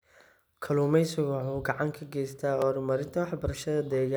Kalluumaysigu waxa uu gacan ka geystaa horumarinta waxbarashada deegaanka.